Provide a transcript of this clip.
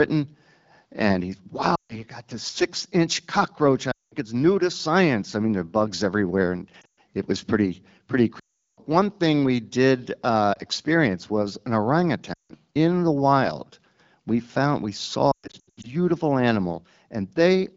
Britain, and he, wow, got this six inch cockroach. I it's new to science. I mean, there are bugs everywhere, and it was pretty pretty creepy. But one thing we did uh, experience was an orangutan in the wild. We found, we saw this beautiful animal, and they